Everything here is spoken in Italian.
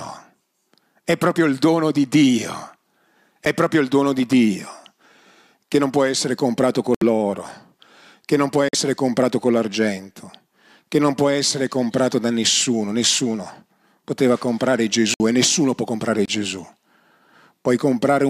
è proprio il dono di Dio, è proprio il dono di Dio, che non può essere comprato con l'oro, che non può essere comprato con l'argento, che non può essere comprato da nessuno, nessuno poteva comprare Gesù e nessuno può comprare Gesù. Puoi comprare